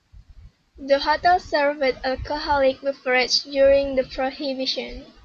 The hotel served alcoholic beverages during the Prohibition.